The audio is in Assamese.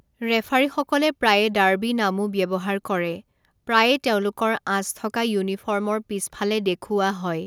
ৰেফাৰীসকলে প্ৰায়ে ডাৰ্বি নামও ব্যৱহাৰ কৰে, প্ৰায়ে তেওঁলোকৰ আঁচ থকা ইউনিফৰ্মৰ পিছফালে দেখুওৱা হয়।